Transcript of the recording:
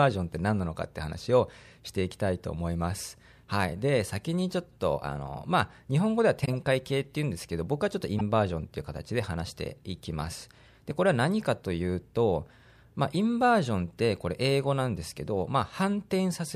ージョンって何なのかって話をしていきたいと思います。はい、で先にちょっとあの、まあ、日本語では展開系っていうんですけど僕はちょっとインバージョンっていう形で話していきます。でこれは何かというと、まあ、インバージョンってこれ英語なんですけど、まあ、反転させ